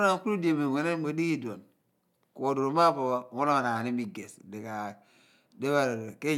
ami kuabileghan r'udiemiom ghan imi mo odighi iduon pooghaan ni oromapho opoh pho muuloghonaan i mi igey dighaagh dio pho a rodoon